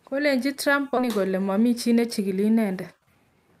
kalechi Trump Corney kole mami chi nechigili inendet